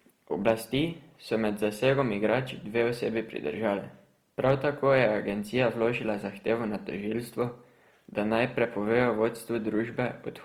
Oblasti so med zasegom igrač dve osebi pridržale, prav tako je agencija vložila zahtevo na tožilstvo, da naj prepovejo vodstvu družbe